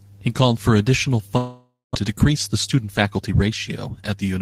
He called for additional funding to decrease the student-faculty ratio at the